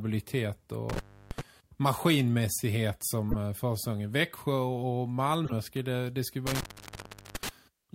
stabilitet och maskinmässighet som eh, förra säsongen. Växjö och Malmö, skulle, det skulle